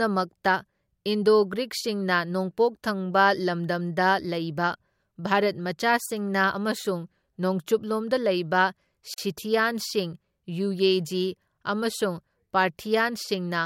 ꯄꯨꯝꯅꯃꯛꯇ ꯏꯟꯗꯣ ꯒ꯭ꯔꯤꯛꯁꯤꯡꯅ ꯅꯣꯡꯄꯣꯛ ꯊꯪꯕ ꯂꯝꯗꯝꯗ ꯂꯩꯕ ꯚꯥꯔꯠ ꯃꯆꯥꯁꯤꯡꯅ, ꯑꯃꯁꯨꯡ ꯅꯣꯡꯆꯨꯞ ꯂꯣꯝꯗ ꯂꯩꯕ ꯁꯤꯊꯤꯌꯥꯟꯁꯤꯡ, ꯌꯨꯌꯦꯖꯤ ꯑꯃꯁꯨꯡ ꯄꯥꯔꯊꯤꯌꯥꯟꯁꯤꯡꯅ